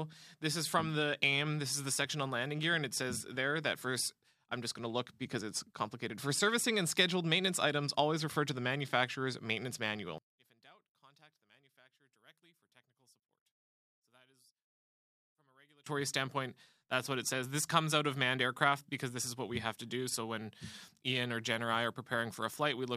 this is from the AIM. This is the section on landing gear, and it says there that first. I'm just going to look because it's complicated. For servicing and scheduled maintenance items, always refer to the manufacturer's maintenance manual. If in doubt, contact the manufacturer directly for technical support. So that is, from a regulatory standpoint, that's what it says. This comes out of manned aircraft because this is what we have to do. So when Ian or Jen or I are preparing for a flight, we look